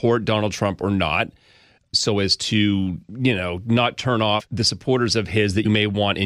Donald Trump or not? so as to, you know, not turn off the supporters of his that may want in